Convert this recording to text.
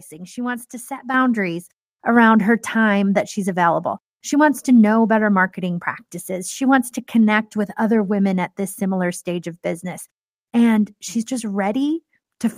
pricing. She wants to set boundaries around her time that she's available. She wants to know better marketing practices. She wants to connect with other women at this similar stage of business. And she's just ready to